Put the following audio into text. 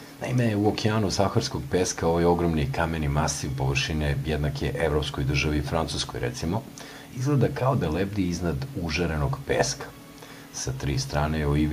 Naime, u okeanu Saharskog peska ovaj ogromni kameni masiv površine jednake evropskoj državi Francuskoj, recimo, izgleda kao da lebdi iznad užarenog peska. Sa tri strane je